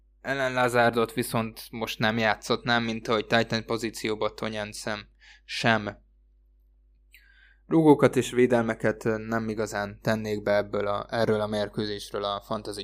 Ellen Lazardot viszont most nem játszott, nem, mint ahogy Titan pozícióba Tonyan sem, sem Rúgókat és védelmeket nem igazán tennék be ebből a, erről a mérkőzésről a fantazi